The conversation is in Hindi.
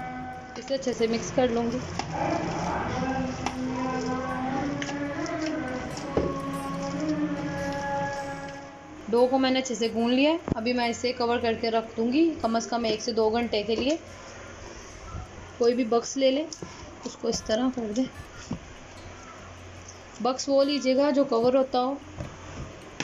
इसे अच्छे से मिक्स कर लूँगी डो को मैंने अच्छे से गून लिया अभी मैं इसे कवर करके रख दूँगी कम से कम एक से दो घंटे के लिए कोई भी बक्स ले ले उसको इस तरह कर दे बक्स वो लीजिएगा जो कवर होता हो